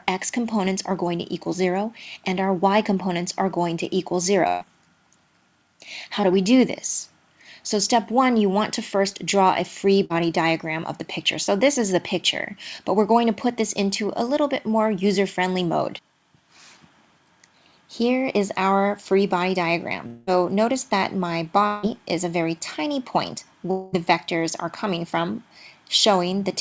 x components are going to equal zero and our y components are going to equal zero. How do we do this? So step one, you want to first draw a free body diagram of the picture. So this is the picture, but we're going to put this into a little bit more user-friendly mode. Here is our free body diagram. So notice that my body is a very tiny point where the vectors are coming from showing the